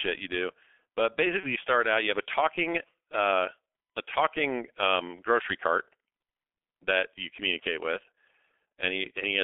shit you do. But basically, you start out. You have a talking uh, a talking um, grocery cart that you communicate with, and he and he has